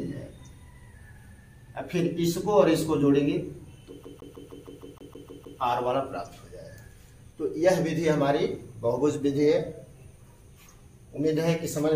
जाएगा अब फिर इसको और इसको जोड़ेंगे तो आर वाला प्राप्त हो जाएगा तो यह विधि हमारी बहुभुज विधि है उम्मीद है कि समझ